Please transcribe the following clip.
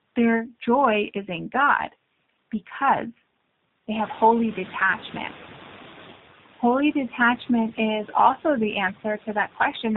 Their joy is in God because they have holy detachment. Holy detachment is also the answer to that question